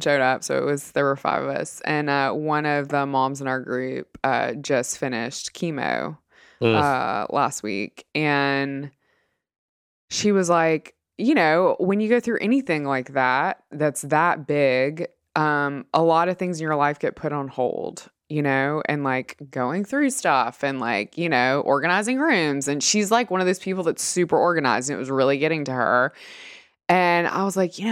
showed up so it was there were five of us and uh, one of the moms in our group uh, just finished chemo Mm. uh, last week, and she was like, you know, when you go through anything like that, that's that big, um, a lot of things in your life get put on hold, you know, and like going through stuff and like, you know, organizing rooms. And she's like one of those people that's super organized, and it was really getting to her. And I was like, you